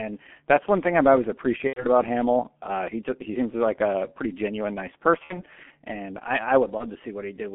And that's one thing I've always appreciated about Hamill. Uh, he, he seems like a pretty genuine, nice person. And I, I would love to see what he did